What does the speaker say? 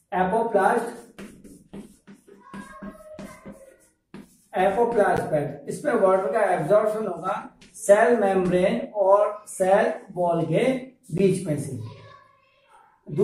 apoplast apoplast path इसमें water का absorption होगा सेल मेम्ब्रेन और सेल वॉल के बीच में से